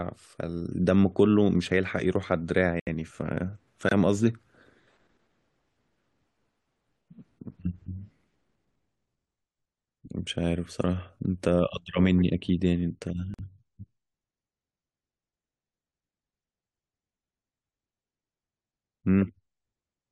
فالدم كله مش هيلحق يروح على الدراع يعني ف... فاهم قصدي؟ مش عارف بصراحة انت أدرى مني أكيد يعني انت مم.